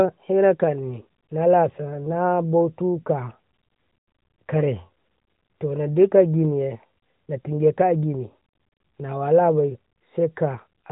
harkame na bautuka baika